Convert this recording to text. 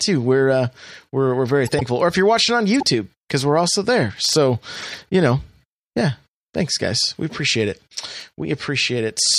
too. We're uh, we're we're very thankful. Or if you're watching on YouTube, because we're also there. So, you know, yeah. Thanks, guys. We appreciate it. We appreciate it.